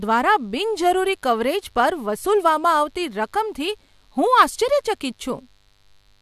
દ્વારા બિનજરૂરી કવરેજ પર વસૂલવામાં આવતી રકમથી હું આશ્ચર્યચકિત છું.